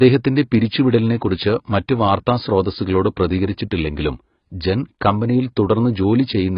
അദ്ദേഹത്തിൻ്റെ പിരിച്ചുവിടലിനെക്കുറിച്ച് മറ്റു വാർത്താ സ്രോതസ്സുകളോട് പ്രതികരിച്ചിട്ടില്ലെങ്കിലും ജെൻ കമ്പനിയിൽ തുടർന്ന് ജോലി